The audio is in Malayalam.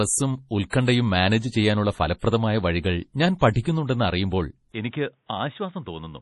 സ്ട്രെസ്സും, ഉൽകണ്ഠയും മാനേജ് ചെയ്യാനുള്ള ഫലപ്രദമായ വഴികൾ ഞാൻ പഠിക്കുന്നുണ്ടെന്ന് അറിയുമ്പോൾ എനിക്ക് ആശ്വാസം തോന്നുന്നു.